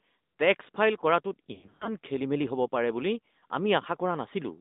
Tax file কৰাটোত ইমান খেলিমেলি হ’ব পাৰে বুলি আমি আশা কৰা নাছিলোঁ।